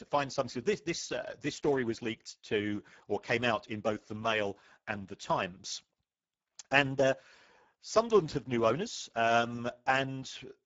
find something. So this this uh, this story was leaked to or came out in both the Mail and the Times. And uh, Sunderland have new owners, um, and